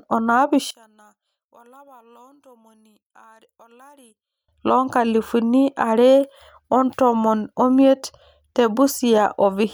onaapishana olapa le tomon olari loo nkalifuni are otomon omiet te Busia o